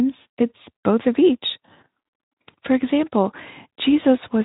it's both of each. For example, Jesus was